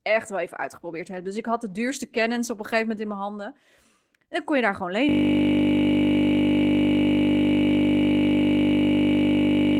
echt wel even uitgeprobeerd hebben. Dus ik had de duurste Canons op een gegeven moment in mijn handen. En dan kon je daar gewoon lenen.